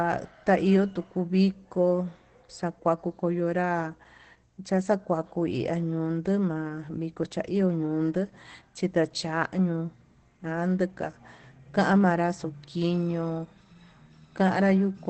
kua ya iho yukuu viko xakua kuku yonrá yaxakua kaincha yukuu ma'a miko chaió yunduu, chita cha'a ñiuu anduka camanra xuu kiño tanra yuu